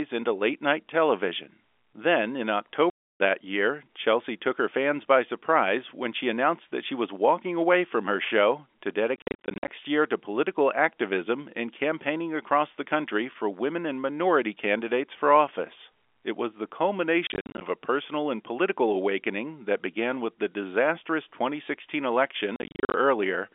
into late night television. Then, in October that year, Chelsea took her fans by surprise when she announced that she was walking away from her show to dedicate the next year to political activism and campaigning across the country for women and minority candidates for office. It was the culmination of a personal and political awakening that began with the disastrous 2016 election a year earlier